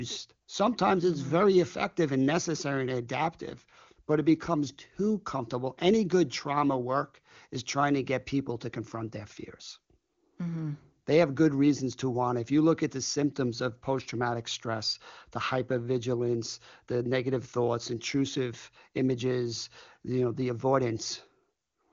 Sometimes it's very effective and necessary and adaptive, but it becomes too comfortable. Any good trauma work is trying to get people to confront their fears. Mm-hmm. They have good reasons to want. If you look at the symptoms of post traumatic stress, the hypervigilance, the negative thoughts, intrusive images, you know, the avoidance,